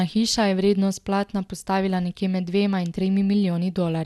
hiša je vrednost platna postavila nekje med dvema in tremi milijoni dolarjev.